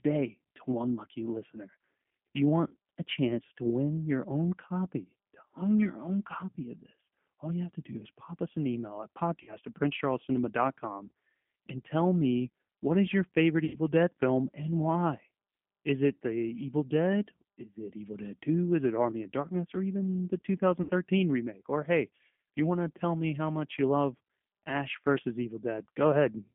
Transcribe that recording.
today to one lucky listener. If you want a chance to win your own copy, to own your own copy of this, all you have to do is pop us an email at podcast at princecharlescinema.com and tell me what is your favorite Evil Dead film and why. Is it The Evil Dead? Is it Evil Dead 2? Is it Army of Darkness? Or even the 2013 remake? Or hey, you want to tell me how much you love Ash versus Evil Dead, go ahead.